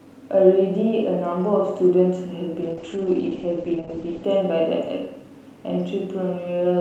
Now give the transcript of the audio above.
already a number of students who have been through it have been bitten by the entrepreneurial